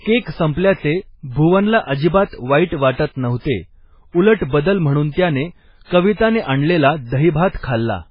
Cake संपल्याचे भुवनला अजिबात वाईट वाटत नव्हते, उलट बदल म्हणून त्याने कविताने आणलेला दहीभात खाल्ला.